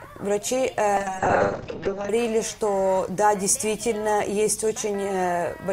врачи э, говорили, что да, действительно, есть очень э,